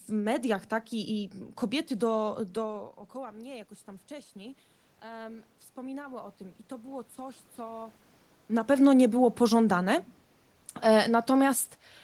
mediach taki i kobiety do, dookoła mnie jakoś tam wcześniej um, wspominały o tym i to było coś, co na pewno nie było pożądane. E, natomiast